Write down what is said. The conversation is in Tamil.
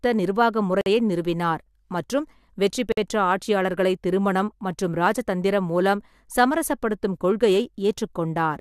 நிர்வாக முறையை நிறுவினார் மற்றும் வெற்றி பெற்ற ஆட்சியாளர்களை திருமணம் மற்றும் இராஜதந்திரம் மூலம் சமரசப்படுத்தும் கொள்கையை ஏற்றுக்கொண்டார்.